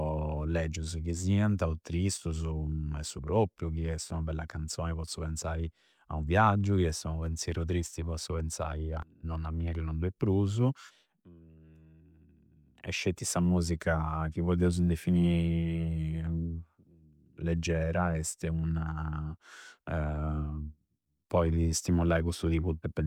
o leggiusu chi sianta, o tristusu a su propriu, chi esti una bella canzoi pozzu penzai a unu viaggiu, chi esti unu penzieru tristi pozzu penzai a nonna mia ca non due prusu e scetti sa musica chi podeusu defini leggere este un poidi stimoli cussu tipu